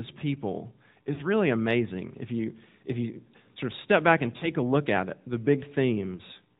his people is really amazing if you, if you sort of step back and take a look at it, the big themes.